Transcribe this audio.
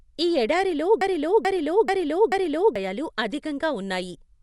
ఈ ఎడారిలో సంప్రదాయాలు అధికంగా ఉన్నాయి.